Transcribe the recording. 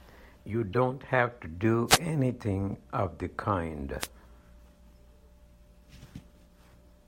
You don't have to do anything of the kind!